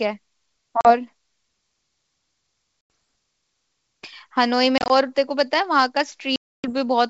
है और हनोई में और तेरे को पता है वहां का स्ट्रीट भी बहुत